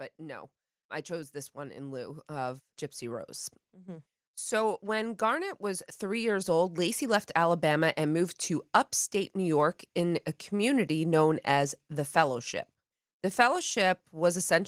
but no. I chose this one in lieu of Gypsy Rose. Mm-hmm. So, when Garnett was three years old, Lacey left Alabama and moved to upstate New York in a community known as the Fellowship. The Fellowship was